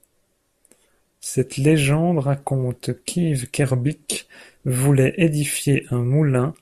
Cette légende raconte qu'Yves Kerbic voulait édifier un moulin